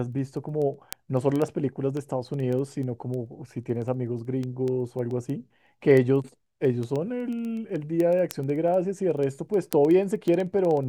has visto como no solo las películas de Estados Unidos, sino como si tienes amigos gringos o algo así, que ellos, ellos son el, el Día de Acción de Gracias y el resto, pues todo bien, se quieren, pero no